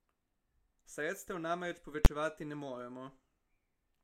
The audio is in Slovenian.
Sredstev namreč povečevati ne moremo.